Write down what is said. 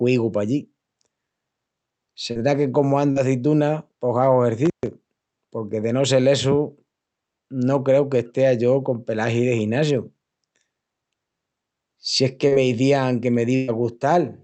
acuigu pallí. Sedrá que comu andu a azitunas pos hagu exerciciu porque de no sel essu no creu que estea yo con pelagi de ginasiu. Sí es que m'izían que me diva a gustal